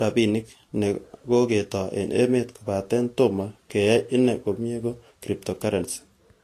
rabinik neko ketoi en emet kobaten tomo kiyan ine komie ko Cryptocurrency.